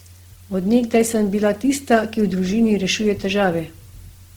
Od nekdaj sem bila tista, ki v družini rešuje težave.